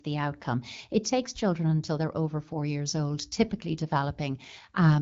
the outcome. It takes children until they're over four years old, typically developing, um,